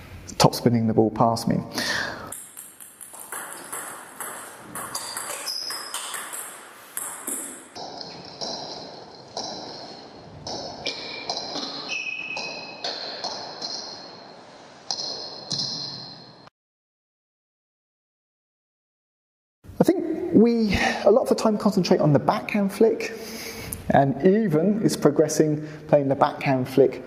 top spinning the ball past me. we a lot of the time concentrate on the backhand flick, and even is progressing playing the backhand flick